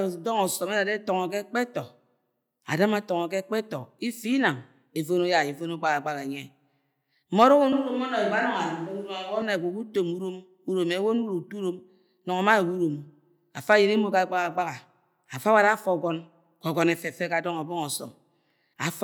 dọng ọsọm ẹduda ẹtọngo ge ekẹpto ada mọ atọngọ ga ekpẹto ifit nang evono ye ayo, evono gbahagbaha ẹnyẹ anung arɨm nọng ma ayẹ wa uromo afab ayẹnẹ mọ ga gbahagbaha afa awa, awa afẹ ọgọn ga ọgọn efefe ga dọng ọbọngọ ọsọm afe